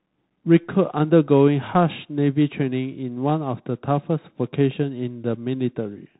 recruit undergoing harsh Navy training in one of the toughest vocation in the military